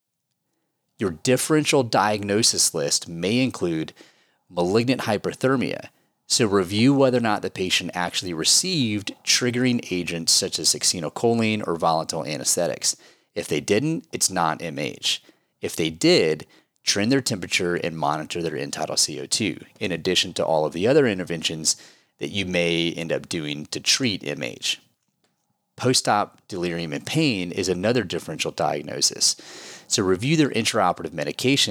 Your differential diagnosis list may include malignant hyperthermia, so review whether or not the patient actually received triggering agents such as succinylcholine or volatile anesthetics. If they didn't, it's not MH. If they did, trend their temperature and monitor their end tidal CO2, in addition to all of the other interventions that you may end up doing to treat MH. Post op delirium and pain is another differential diagnosis. So, review their intraoperative medications